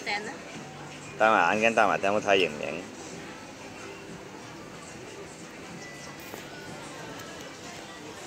頂啦。戴埋眼鏡，戴埋頂帽睇認唔認？